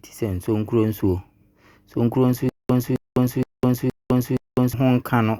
te sɛ Nsonkronsuo. Nsonkronsuo ho nka no,